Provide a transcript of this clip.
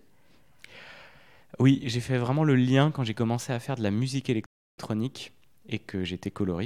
Oui, j'ai fait vraiment le lien quand j'ai commencé à faire de la musique électronique et que j'étais coloriste.